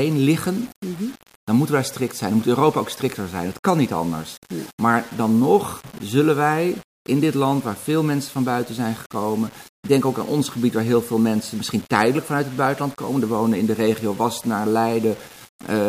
heen liggen, mm -hmm. dan moeten wij strikt zijn. Dan moet Europa ook strikter zijn. Het kan niet anders. Maar dan nog zullen wij in dit land waar veel mensen van buiten zijn gekomen. Denk ook aan ons gebied waar heel veel mensen misschien tijdelijk vanuit het buitenland komen. Er wonen in de regio naar Leiden, uh,